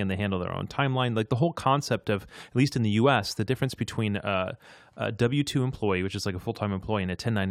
and they handle their own timeline. Like the whole concept of, at least in the US, the difference between a, a W 2 employee, which is like a full time employee, and a 1099